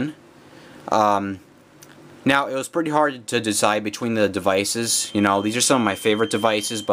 in. Um, now, it was pretty hard to decide between the devices. You know, these are some of my favorite devices,